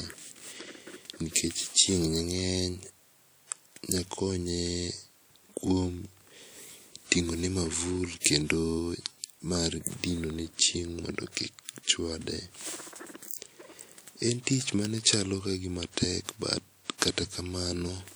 nikech chieng ne ng'eny ne akonye kuom ting'o ne mavul kendo mar dino ne chieng mondo kik chwade. En tich mane chalo ka gi ma tek but kata kamano